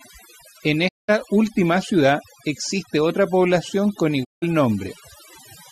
En esta última ciudad existe otra población con igual nombre.